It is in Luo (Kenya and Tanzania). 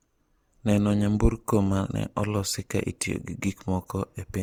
Neno nyamburko mane olosi ka itiyo gi gikmoko e piny